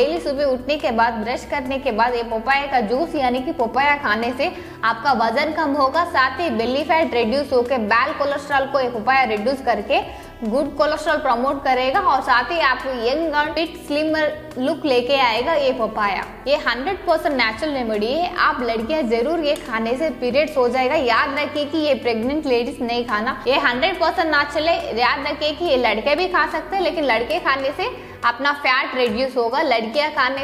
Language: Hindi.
डेली सुबह उठने के बाद ब्रश करने के बाद ये पोपाया का जूस यानी कि पोपाया खाने से आपका वजन कम होगा साथ ही बिल्ली फैट रिड्यूस होकर बैल कोलेस्ट्रॉल को एक पोपाया रिड्यूस करके गुड कोलेस्ट्रॉल प्रमोट करेगा और साथ ही आपको यंग और फिट स्लिमर लुक लेके आएगा ये पपाया ये 100 परसेंट नेचुरल रेमेडी है आप लड़कियां जरूर ये खाने से पीरियड्स हो जाएगा याद रखिए कि ये प्रेग्नेंट लेडीज नहीं खाना ये 100 परसेंट नेचुरल है याद रखिए कि ये लड़के भी खा सकते हैं लेकिन लड़के खाने से अपना फैट रिड्यूस होगा लड़कियां खाने